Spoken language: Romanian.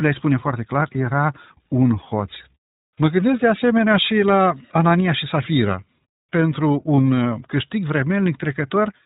îi spune foarte clar, era un hoț. Mă gândesc de asemenea și la Anania și Safira. Pentru un uh, câștig vremelnic trecător,